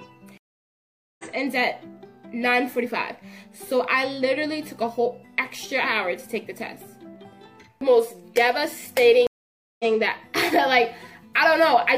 ends at 9:45, so I literally took a whole extra hour to take the test. Most devastating thing that like I don't know. I